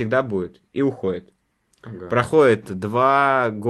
всегда будет, и уходит. Ага. Проходит два